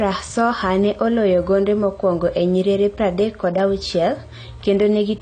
Rasoha ne oloyo gonde mokuongo e nyiriri pradek kod auchiel, kendo